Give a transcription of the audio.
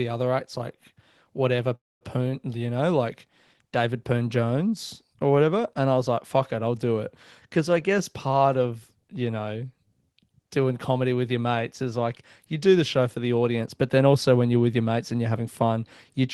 the other acts like whatever Poon, you know, like David Poon Jones or whatever. And I was like, fuck it, I'll do it. Because I guess part of, you know, doing comedy with your mates is like you do the show for the audience, but then also when you're with your mates and you're having fun, you